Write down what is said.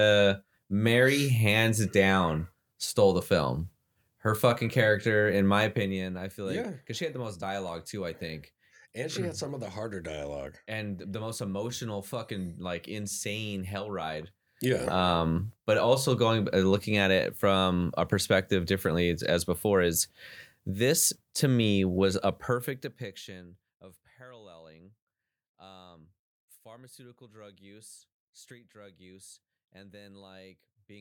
uh, Mary hands down stole the film. Her fucking character, in my opinion, I feel like because yeah. she had the most dialogue too. I think and she had some of the harder dialogue and the most emotional fucking like insane hell ride yeah. Um, but also going uh, looking at it from a perspective differently as, as before is this to me was a perfect depiction of paralleling um, pharmaceutical drug use, street drug use, and then like being